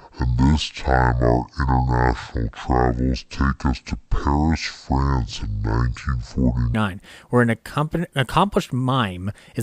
and this time our international travels take us to Paris, France in 1949, where an accomplished mime is